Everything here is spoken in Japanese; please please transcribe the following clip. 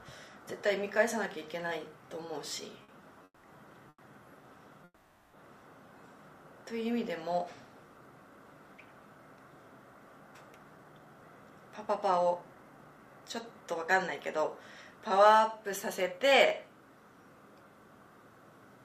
絶対見返さなきゃいけないと思うしという意味でもパパパをちょっと分かんないけどパワーアップさせて